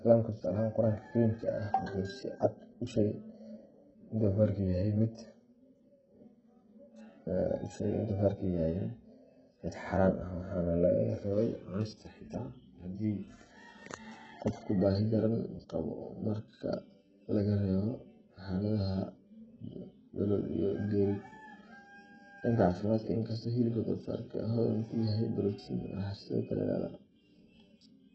Islaamka, tusaale ahaan, Qur’aanka Kariimka ah wuxuu si cad u sheegay in doofarku yahay mid xaaraan ah, waxaana laga reebay cunistiisa xitaa haddii qofku baahi daran qabo marka laga reebo xaaladaha nolol-iyo-geeri. Dhanka caafimaadka, inkastoo hilibka doofarka hodan ku yahay borotiin, waxaa sidoo kale lala